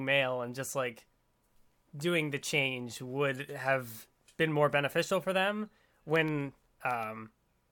male and just like doing the change would have been more beneficial for them when um